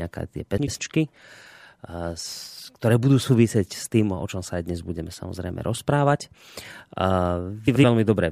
nejaké tie pesničky ktoré budú súvisieť s tým, o čom sa aj dnes budeme samozrejme rozprávať. Vy veľmi dobre